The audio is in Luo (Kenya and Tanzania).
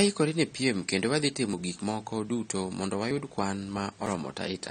waikore ne piem kendo wadhi timo gik moko duto mondo wayud kwan ma oromo Taita